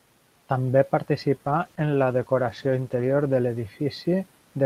També participà en la decoració interior de l'edifici